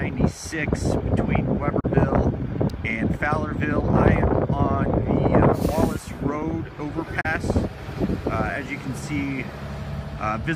I-96 between Webberville and Fowlerville. I am on the uh, Wallace Road overpass. Uh, as you can see, uh,